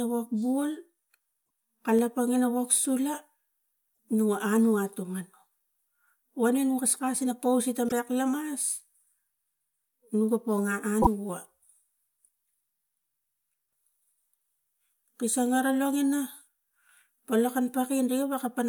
wil bul kalapang ina wil sula nuga anu atuman money nuga kaskas ina pausi tang bek lamas nuga poh anu gua kisang gavek longina polokam pakin ri ga weka pana